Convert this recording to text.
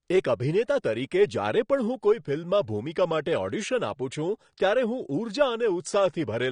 એક અભિનેતા તરીકે, જ્યારે પણ હું કોઈ ફિલ્મમાં ભૂમિકા માટે ઓડિશન આપું છું ત્યારે હું ઊર્જા અને ઉત્સાહથી ભરેલો